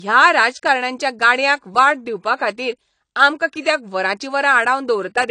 ह्या राजकारण्यांच्या गाडयांक वाट दिवपाखातीर आमकां कित्याक वरांचीं वरां आडावन दवरतात